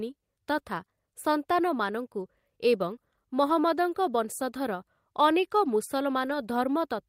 ତଥା ସନ୍ତାନମାନଙ୍କୁ ଏବଂ ମହମ୍ମଦଙ୍କ ବଂଶଧର ଅନେକ ମୁସଲମାନ ଧର୍ମତତ୍ତ୍ଵଜ୍ଞ